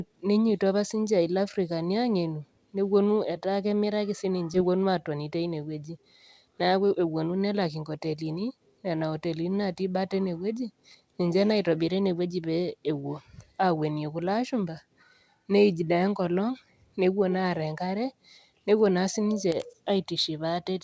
neinyoito opa ilafrikani opa sii ninche aangenu, nepuonu etaa kemiraki sininche epuonu atoni teine wueji, neaku epuonu nelak inkotelini nena otelini naati bata ene wueji ninche naitobira ene wueji peyie ewuo awuenie kulo aashumba neij naa enkolong' nepuo naa aar enkare nepuo naa sininche aitiship aate